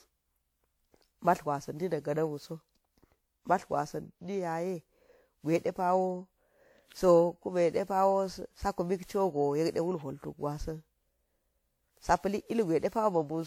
mba̱ gwv sin nik ga̱ nan wuso mbagwa sa̱ ni yaye gwe ddepawo so kunde depawo sakimik cho go yekke de wul hwol tuk gwasa̱n sapa̱ lik igwe ɗepawo ba̱ bun